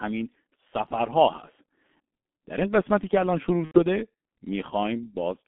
همین سفرها هست در این قسمتی که الان شروع شده میخوایم باز